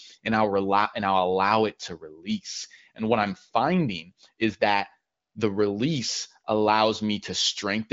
And I'll relax and I'll allow it to release. And what I'm finding is that the release allows me to strengthen